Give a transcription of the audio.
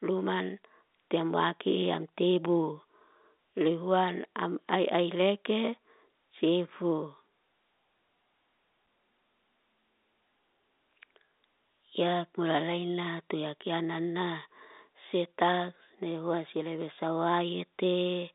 luman tem wake iam tebu. Lehuan am ai ai leke, sefuu. yak mulalaina tuyak yanana. Seta nehua selebe sauwaite